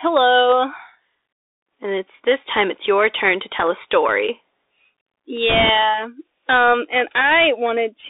Hello. And it's this time it's your turn to tell a story. Yeah. Um, and I wanted